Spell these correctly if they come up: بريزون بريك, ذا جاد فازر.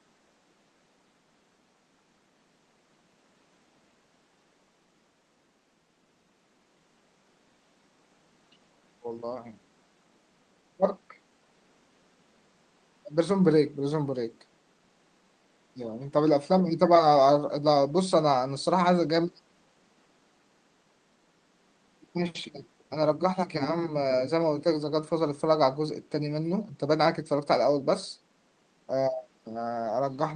والله بريزون بريك بريزون بريك يعني طب الافلام ايه طبعا لا بص انا انا الصراحه عايز اجامل ماشي انا ارجح لك يا عم آه، زي ما قلت لك ذا جاد فازر اتفرج على الجزء الثاني منه انت باين عليك اتفرجت على الاول بس آه، آه، ارجح